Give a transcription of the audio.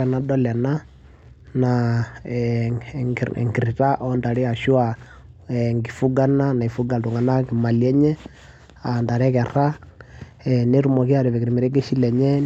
tenadol ena naa eh, enkirrita ontare ashua enkifugana naifuga iltung'anak imali enye antare ekerra eh, netumoki atipik irmeregeshi lenye